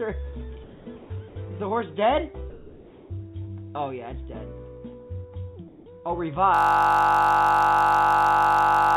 Is the horse dead? Oh yeah, it's dead. Oh, revive.